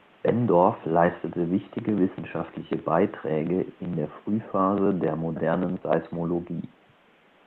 Benndorf leistete wichtige wissenschaftliche Beiträge in der Frühphase der modernen Seismologie.